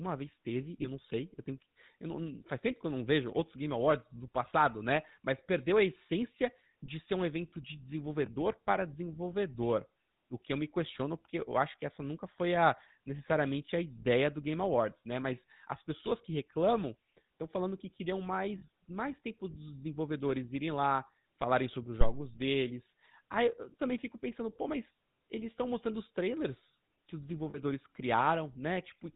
vez teve, não sei, eu tenho que, eu não, faz tempo que eu não vejo outros Game Awards do passado, né? Mas perdeu a essência de ser um evento de desenvolvedor para desenvolvedor o que eu me questiono, porque eu acho que essa nunca foi a necessariamente a ideia do Game Awards, né? Mas as pessoas que reclamam estão falando que queriam mais, mais tempo dos desenvolvedores irem lá, falarem sobre os jogos deles. Aí eu também fico pensando, pô, mas eles estão mostrando os trailers que os desenvolvedores criaram, né? Tipo,